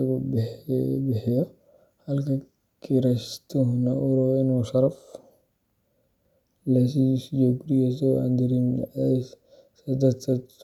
bixiyo, halka kiraystuhuna uu rabo in uu si sharaf leh u sii joogo guriga isagoo aan dareemin cadaadis. Sidaas darteed,